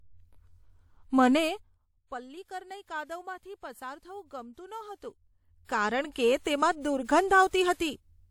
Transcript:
મને પલ્લીકરનઈ કાદવમાંથી પસાર થવું ગમતું નહોતું કારણ કે તેમાં દુર્ગંધ આવતી હતી.